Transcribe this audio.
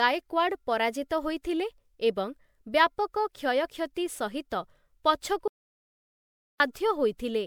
ଗାଏକ୍ୱାଡ଼ ପରାଜିତ ହୋଇଥିଲେ ଏବଂ ବ୍ୟାପକ କ୍ଷୟକ୍ଷତି ସହିତ ପଛକୁ ବାଧ୍ୟ ହୋଇଥିଲେ ।